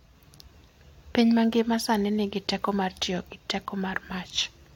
Piny mangima sani nigi teko mar tiyo gi teko mar mach.